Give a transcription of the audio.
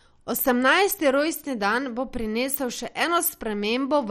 Osemnajsti rojstni dan bo prinesel še eno spremembo